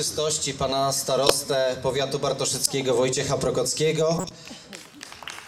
uroczystości pana starostę powiatu bartoszyckiego Wojciecha Prokockiego,